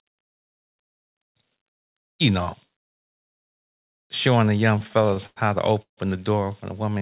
You know, showing the young fellas how to open the door when a woman